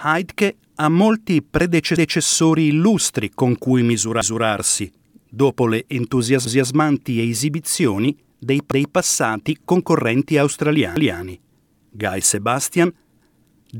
Heidke ha molti predecessori illustri con cui misurarsi, dopo le entusiasmanti esibizioni dei passati concorrenti australiani. Guy Sebastian,